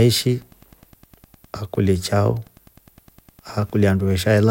Aishi, akolye chao. akolye handu esha